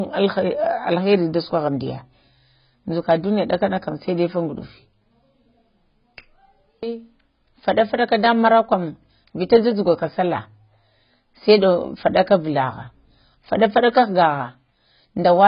alhari da suwoho amdiya zuka duniya ɗakanakau sai fa guɗufu əɓ faɗa-faɗaka dama marakwa kam, vita ja-jugaka sallah sal faɗaaka hagaha, faɗafaŋa ka hagaha, da